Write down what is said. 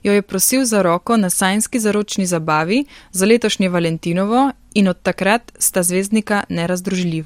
jo je prosil za roko na sanjski zaročni zabavi za letošnje valentinovo in od takrat sta zvezdnika nerazdružljiva.